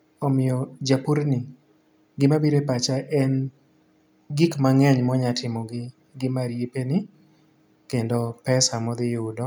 Omiyo japurni, gima biro e pacha en gik mangény ma onyalo timo gi mariepe ni, kendo pesa ma odhi yudo,